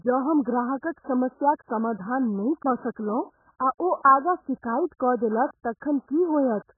जँ हम ग्राहकक समस्याक समाधान नहि कऽ सकलहुँ आ ओ आगाँ सिकाइत कऽ देलक तखन की होयत?